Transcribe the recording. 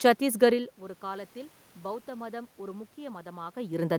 சத்தீஸ்கரில் ஒரு காலத்தில் பெளத்த மதம் ஒரு முக்கிய மதமாக இருந்தது.